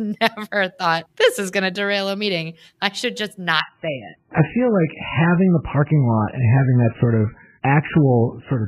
never thought this is going to derail a meeting. I should just not say it. I feel like having the parking lot and having that sort of actual, sort of